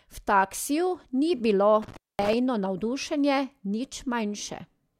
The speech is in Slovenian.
V taksiju ni bilo Leino navdušenje nič manjše.